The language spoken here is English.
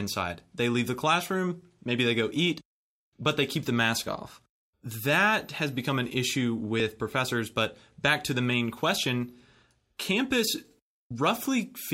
inside. They leave the classroom, maybe they go eat, but they keep the mask off. That has become an issue with professors, but back to the main question campus roughly